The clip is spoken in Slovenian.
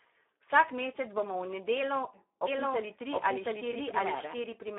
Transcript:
Vsak mesec bomo v Nedelu opisali tri ali štiri primere.